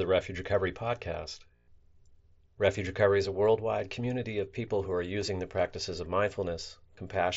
the Refuge Recovery Podcast. Refuge Recovery is a worldwide community of people who are using the practices of mindfulness, compassion,